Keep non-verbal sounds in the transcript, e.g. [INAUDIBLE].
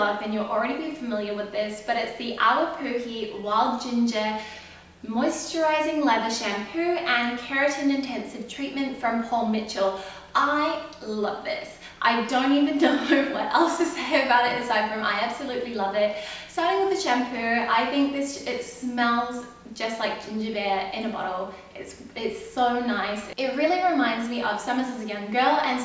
blog then you'll already be familiar with this, but it's the Awapuhi Wild Ginger Moisturizing Lather Shampoo and Keratin Intensive Treatment from Paul Mitchell. I love this. I don't even [LAUGHS] know what else to say about it aside from I absolutely love it. Starting with the shampoo, I think this it smells just like ginger beer in a bottle. It's, it's so nice. It really reminds me of summers as a young girl and so